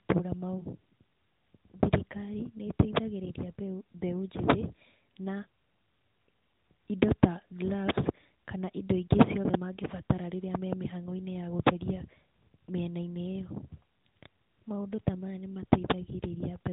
matũũra mau. Thirikari nĩ ĩteithagĩrĩria mbeũ njĩthĩ na indo ta gloves, kana indo ingĩ ciothe mangĩbatara rĩrĩa me mĩhang'o-inĩ ya gũtheria mĩena-inĩ ĩyo. Maũndũ ta maya nĩ mateithagĩrĩria mbeũ